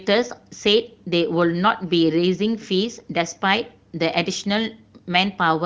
said they would not be raising fees despite the additional manpower